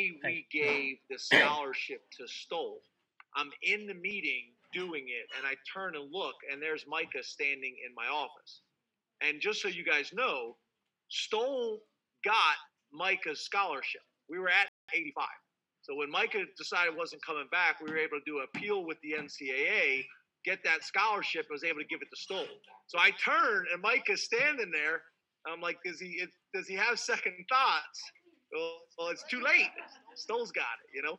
we gave the scholarship to Stoll, I'm in the meeting doing it, and I turn and look, and there's Micah standing in my office. And just so you guys know, Stoll got Micah's scholarship. We were at 85. So when Micah decided wasn't coming back, we were able to do appeal with the NCAA, get that scholarship, and was able to give it to Stoll. So I turn, and Micah's standing there. I'm like, does he does he have second thoughts? well, oh, well, it's too late. Stoll's got it, you know.